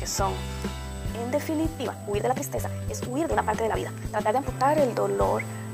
son. En definitiva, huir de la tristeza es huir de una parte de la vida, tratar de amputar el dolor,